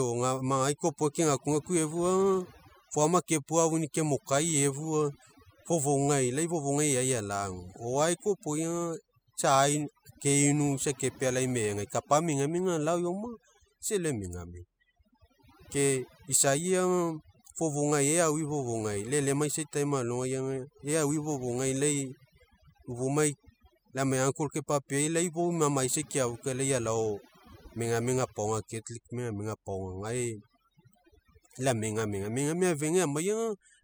o amagai koa iopoga, kegakugaku efuaga, foama kepuafuni'i, kemokai efua fofougai, lai fofouga eai alagu. O'oae koa ipoi keinu sa kepealai me'egai, kapa megamega galao aoma, isa elao emegamega, ke isiaiaga fofougai ea au- i fofougai. lai elemaisai alogaiga, ea aui fofougai lai ufumai, lai amai kepapeai, lai fou imamaisai keafouka fou alao megamega apaoga, megamega apaoga gae, lai amegamega. Megamega afegai amaiga,